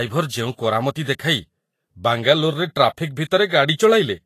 driver ଯେଉଁ କରାମତି ଦେଖାଇ ବାଙ୍ଗାଲୋରରେ ଟ୍ରାଫିକ୍ ଭିତରେ ଗାଡ଼ି ଚଳାଇଲେ,